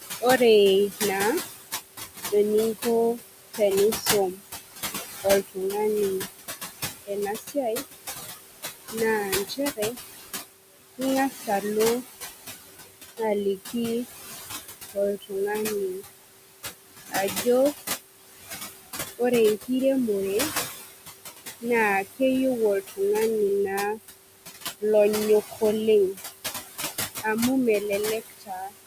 Ore na eninko tenusum oltungani enasiai na nchere ingasa alo aliki oltungani ajo ore enkiremore na keyieu oltungani onyok oleng amu melelek taa